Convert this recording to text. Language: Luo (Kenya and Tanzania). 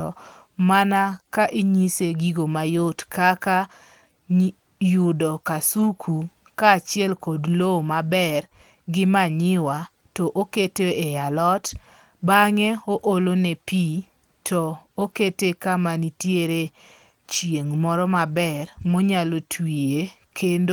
mana kinyise gigo mayot kaka yudo kasuku kaachiel kod lowo maber gi manyiwa to oketo e alot. Bang'e oolo ne pi, to okete kama nitiere chieng' moro maber ma onyalo twiye kendo